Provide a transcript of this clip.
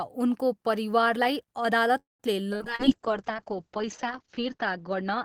उनको परिवारलाई अदालतले लगानीकर्ताको पैसा फिर्ता गर्न